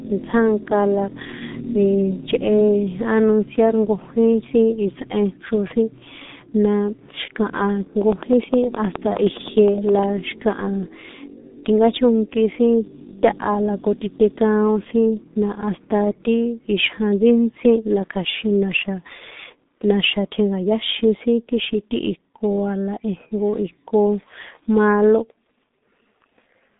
tsjánka la iii, chehe anunciar nkojín itsꞌen chro sin, na xi̱kaha nkojín sin hasta ijie la xi̱kaha tinkáchónki sin táha la ko titekaon sin na hasta ti ixjan ntsíntsí la kja̱xin na̱xa̱, na̱xa̱ tjenka̱yáxin sin kixin ti iko a la ijnko iko malo.